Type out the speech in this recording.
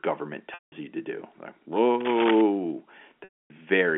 government tells you to do. Like, whoa, very